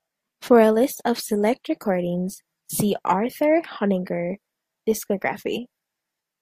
For a list of select recordings, see Arthur Honegger discography.